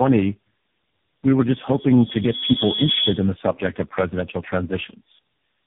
we were just hoping to get people interested in the subject of presidential transitions.